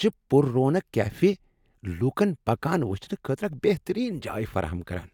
چھ پُر رونق کیفے لوٗکن پکان وٕچھنہٕ خٲطرٕ اکھ بٮ۪ہترین جاۓ فراہم کران۔